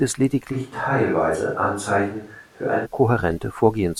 es lediglich teilweise Anzeichen für eine kohärente Vorgehensweise.